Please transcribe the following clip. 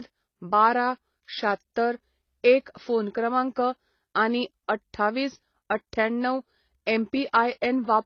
बारा शात्तर एक फोन क्रमांक आनी अठ्ठावीस अठ्ठ्याण्णव एमपीआयएन